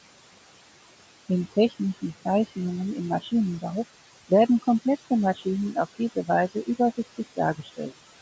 In technischen Zeichnungen im Maschinenbau werden komplexe Maschinen auf diese Weise übersichtlich dargestellt.